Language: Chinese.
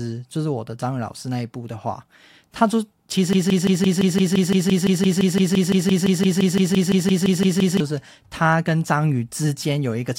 》，就是我的《章鱼老师》那一部的话，他就其实就是他跟章鱼之间有一个